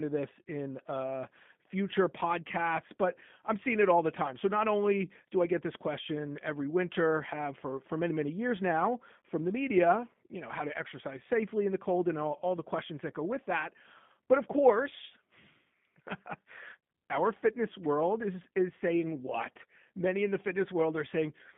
into this in uh, future podcasts, but I'm seeing it all the time. So not only do I get this question every winter, have for, for many, many years now from the media, you know, how to exercise safely in the cold and all, all the questions that go with that. But of course, our fitness world is is saying what? Many in the fitness world are saying